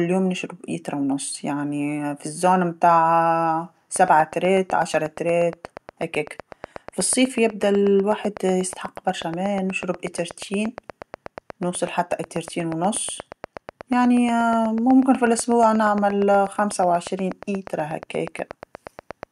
يوم نشرب إيترا ونص يعني في المنطقة متاع سبع ليترات عشر ليترات هكاك، في الصيف يبدا الواحد يستحق برشا ما نشرب إيترتين نوصل حتى إيترتين ونص يعني ممكن في الأسبوع نعمل خمسه وعشرين إيتره هكاك.